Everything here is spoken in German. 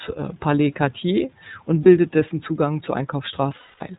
Palais Quartier und bildet dessen Zugang zur Einkaufsstraße Zeil.